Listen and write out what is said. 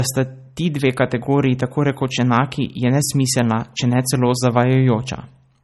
sta ti dve kategoriji tako rekoč enaki, je nesmiselna, če ne celo zavajajoča.